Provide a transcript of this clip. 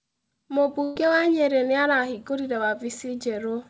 Mumbunge wa Nyeri nĩ arahingũrire wabici njerũ.